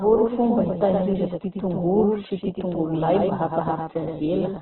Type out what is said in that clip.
Ahoa ro fomba hitahirizako ty tongolo sy ty tongolo lay mba hampaharitsy azy ela?